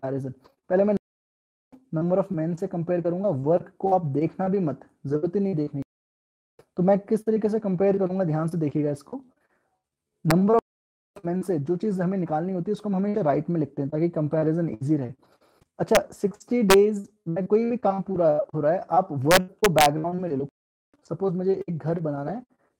comparison पहले मैं number of man से कंपेयर करूंगा वर्क को आप देखना भी मत जरूरत ही नहीं देखने की तो मैं किस तरीके से कंपेयर करूंगा ध्यान से देखिएगा इसको नंबर ऑफ मैन से जो चीज हमें निकालनी होती है उसको हम हमेशा राइट में लिखते हैं ताकि कंपेरिजन ईजी रहे अच्छा सिक्सटी डेज में कोई भी काम पूरा हो रहा है आप वर्क को बैकग्राउंड में ले लो सपोज मुझे एक घर बनाना है